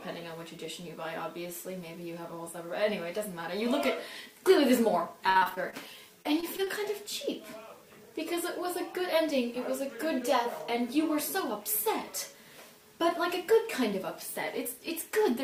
depending on which edition you buy, obviously, maybe you have a whole separate, but anyway, it doesn't matter. You look at, clearly there's more after, and you feel kind of cheap, because it was a good ending, it was a good death, and you were so upset, but like a good kind of upset. It's, it's good